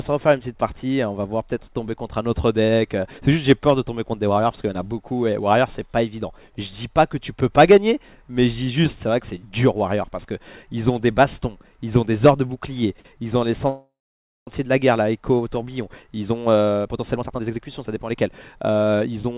se refaire une petite partie. On va voir peut-être tomber contre un autre deck. C'est juste, j'ai peur de tomber contre des Warriors parce qu'il y en a beaucoup. Et Warriors, c'est pas évident. Je dis pas que tu peux pas gagner, mais je dis juste, c'est vrai que c'est dur Warrior parce que ils ont des bastons, ils ont des ors de bouclier, ils ont les sentiers de la guerre, la écho, tourbillon. Ils ont euh, potentiellement certains des exécutions, ça dépend lesquels. ils